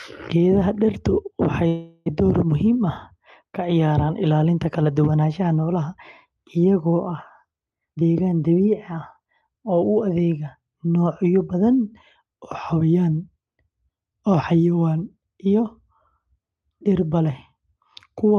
Geedaha dirtu waxay door muhiim ah ka ciyaaraan ilaalinta kala duwanaanshaha noolaha iyagoo ah deegaan dabiici ah oo u adeegaya noocyo badan oo xayawaan iyo dhirba leh, kuwaas